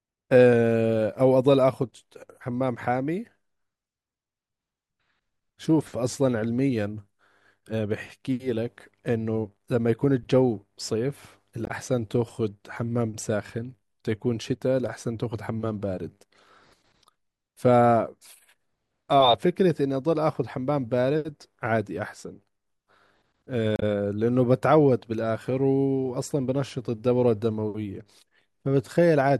أه، أو أضل أخذ حمام حامي شوف أصلا علميا أه، بحكي لك إنه لما يكون الجو صيف الأحسن تأخذ حمام ساخن تكون شتاء الأحسن تأخذ حمام بارد ف اه فكرة اني اضل اخذ حمام بارد عادي احسن آه لانه بتعود بالاخر واصلا بنشط الدورة الدموية فبتخيل